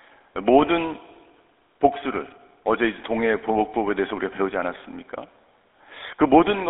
모든 복수를 어제 이제 동해 보복법에 대해서 우리가 배우지 않았습니까? 그 모든